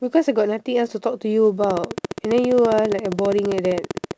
because I got nothing else to talk to you about and then you ah like boring like that